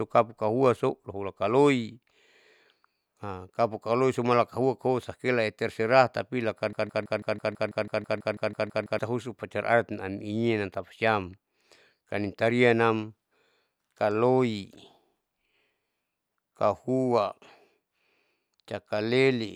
sapu kahua sou hula kaloi kapukalo su malakahua kosa helai terserah tapi lakarja uta usupacara adat am inian tapasiam intarianam kaloi kahua cakalele.